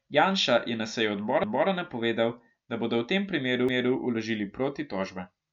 Janša je na seji odbora napovedal, da bodo v tem primeru vložili proti tožbe.